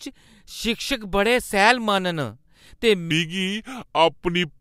च शिक्षक बड़े सैह्‌ल-मन न ते मिगी अपनी